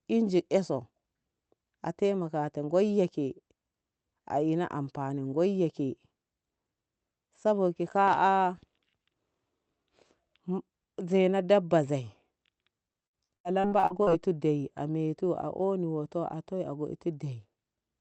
inji e so ate makata ngoyeke a ina amfani ngoyeke sabo ki ka'a ze na dabba zoi lalamba goitu deyi a metu a oni wo'oto a toi a oto dai